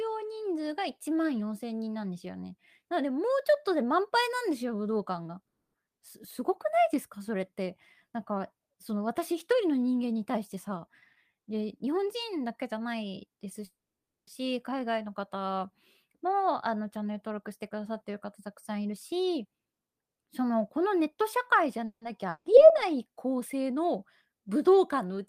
容人数が1万4000人なんですよね。なので、もうちょっとで満杯なんですよ、武道館が。す、すごくないですかそれって。なんか、その私一人の人間に対してさ、で、日本人だけじゃないですし、海外の方も、あの、チャンネル登録してくださってる方たくさんいるし、その、このネット社会じゃきゃりえない構成の武道館の内